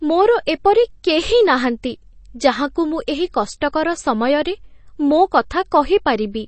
ମୋର ଏପରି କେହି ନାହାନ୍ତି ଯାହାଙ୍କୁ ମୁଁ ଏହି କଷ୍ଟକର ସମୟରେ ମୋ କଥା କହିପାରିବି।